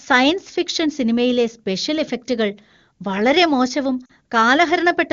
Science fiction സിനിമയിലെ special ഇഫക്റ്റുകൾ വളരെ മോശവും, കാലഹരണപ്പെട്ടതുമായിരുന്നു.